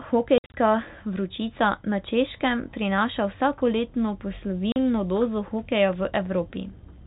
hokejska vročica na Češkem prinaša vsakoletno poslovilno dozo hokeja v Evropi.